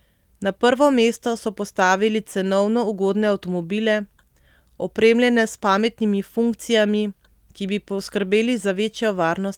Na prvo mesto so postavili cenovno ugodne avtomobile, opremljene s pametnimi funkcijami, ki bi poskrbeli za večjo varnost